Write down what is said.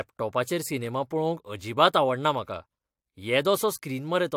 लॅपटॉपाचेर cinema पळोवंक अजिबात आवडना म्हाका. येदोसो स्क्रीन मरे